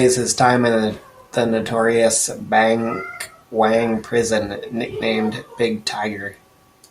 his time in the notorious Bangkwang prison, nicknamed "Big Tiger".